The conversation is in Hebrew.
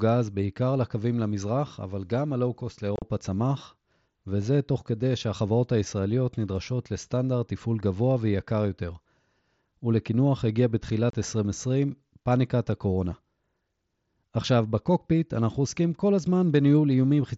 גז בעיקר לקווים למזרח, אבל גם הלואו-קוסט לאירופה צמח, וזה תוך כדי שהחברות הישראליות נדרשות לסטנדרט תפעול גבוה ויקר יותר. ולקינוח הגיע בתחילת 2020 פאניקת הקורונה. עכשיו, בקוקפיט אנחנו עוסקים כל הזמן בניהול איומים